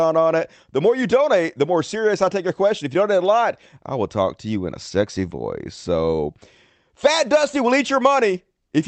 sign on it. The more you donate, the more serious I take your question. If you donate a lot, I will talk to you in a sexy voice. So Fat Dusty will eat your money if